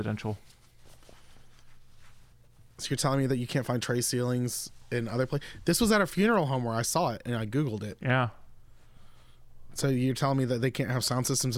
residential. So you're telling me that you can't find tray ceilings in other places? This was at a funeral home where I saw it and I googled it. Yeah. So you're telling me that they can't have sound systems